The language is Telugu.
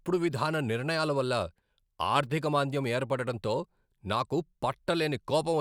తప్పుడు విధాన నిర్ణయాల వల్ల ఆర్ధిక మాంద్యం ఏర్పడటంతో నాకు పట్టలేని కోపం